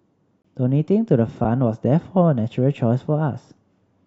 donating to the fund was therefore a natural choice for us